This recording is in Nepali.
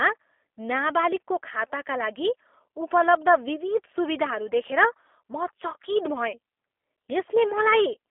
नाबालिगको खाताका लागि उपलब्ध विविध सुविधाहरू देखेर म चकित भएँ। यसले मलाई